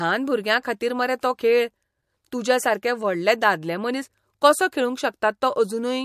ल्हान भुरग्यांखातीर मरे तो खेळ. तुज्या सारके व्हडले दादलेमनीस कसो खेळूंक शकतात तो अजूनय?